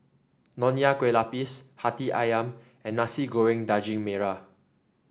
Nonya Kueh Lapis hati ayam and Nasi Goreng Daging Merah